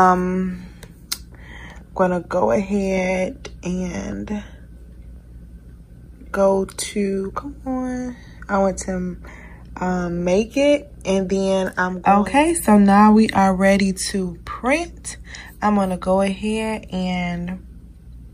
Um, I'm going to go ahead and go to, come on. I went to um, make it and then I'm going. Okay, so now we are ready to print. I'm going to go ahead and